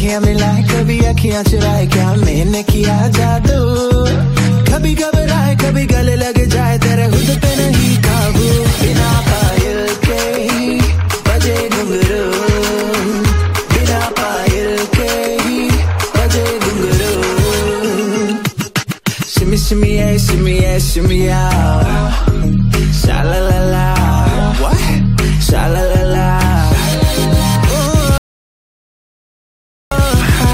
अखियां मिलाए कभी अखियां चुराए क्या मैंने किया जादू कभी घबराए कभी गले Shimmy, shimmy, yeah, shimmy, yeah, shimmy out. Sha la la la. What? Sha la la la.